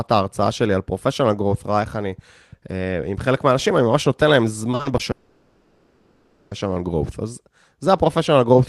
את ההרצאה שלי על פרופשיונל גרוף, ראה איך אני... אה, עם חלק מהאנשים, אני ממש נותן להם זמן בשבוע בפרופשיונל גרופט. אז זה הפרופשיונל גרופט